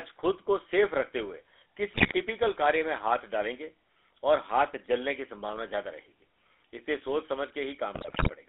आज खुद को सेफ रखते हुए किसी टिपिकल कार्य में हाथ डालेंगे और हाथ जलने की संभावना ज़्यादा रहेगी इसलिए सोच समझ के ही काम करना पड़ेगा